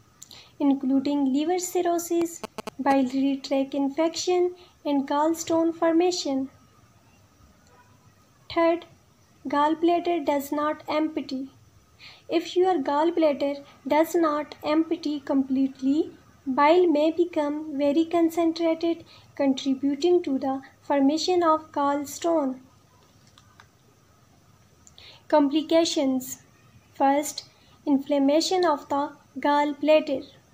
including liver cirrhosis, biliary tract infection, and gallstone formation. Third, gallbladder does not empty. If your gallbladder does not empty completely, bile may become very concentrated, contributing to the formation of gallstone. Complications First, inflammation of the gallbladder.